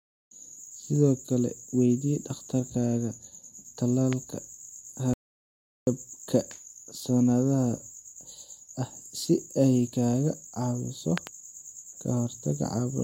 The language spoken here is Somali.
Sidoo kale, weydii dhakhtarkaaga tallaalka hargabka sannadlaha ah si ay kaaga caawiso ka hortagga